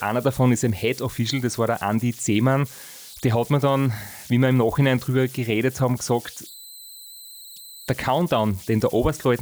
einer davon ist ein Head Official, das war der Andy Zehmann, der hat mir dann, wie wir im Nachhinein drüber geredet haben, gesagt, der Countdown, den der Oberstleutnant